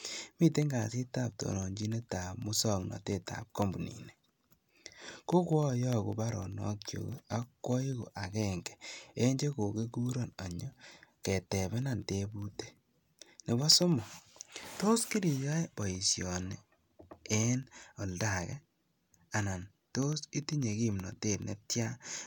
miten kasitab muswoknotetab kombunini, ko kwoyoku baronokyuk ak kwaiku akeng'e en chekokikuron anyo ketebenan tebutik, nebo somok, toos kiriyoe boishoni en oldake anan toos itinye kimnotet netyan